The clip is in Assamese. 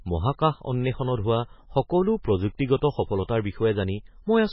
মহাকাশ অন্বেষণত হোৱা সকলো প্ৰযুক্তিগত সফলতাৰ বিষয়ে জানি মই